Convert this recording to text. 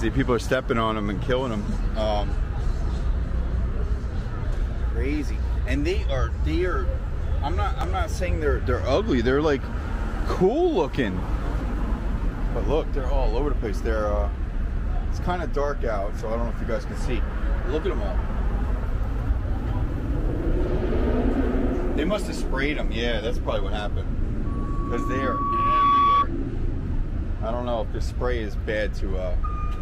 see, people are stepping on them and killing them. Um, crazy, and they are they are. I'm not I'm not saying they're they're ugly. They're like cool looking. But look, they're all over the place. They're uh, it's kind of dark out, so I don't know if you guys can see. Look at them all. They must have sprayed them. Yeah, that's probably what happened. Because they are everywhere. I don't know if the spray is bad to uh,